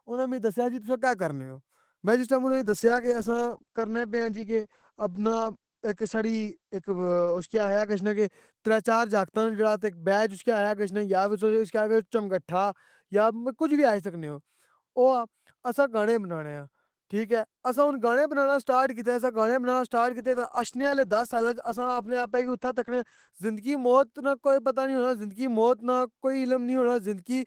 اناں مکی دسیا جی تُسی کے کرنے او, میں جِس ٹیم اُنا کی دسیا کہ اساں کرنے پیاں جی کہ اپنا اِک ساڑی اِک اُسکی آخیا گشنا کہ ترے چار جاکتاں جیڑا تہ اِک بیڈج اُسکی آخیا گشنا یار چمگٹھا یا کش وی آخ سکنے او, او اسی گانے بنانے آں ٹھیک ہے اساں ہن گانے بنانا سٹارٹ کیتے اساں گانے بنانا سٹارٹ کیتے تاں اشنے آلے دس سالاں اچ اساں اپنے آپہ کی اتھاں تکنے زندگی موت نہ کوئی پتہ نی ہونا زندگی موت نہ کوئی علم نی ہونا زندگی